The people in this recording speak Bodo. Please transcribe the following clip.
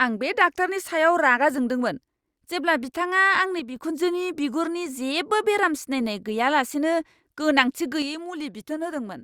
आं बे डाक्टारनि सायाव रागा जोंदोंमोन जेब्ला बिथांआ आंनि बिखुनजोनि बिगुरनि जेबो बेराम सिनायनाय गैयालासेनो गोनांथि गैयै मुलि बिथोन होदोंमोन!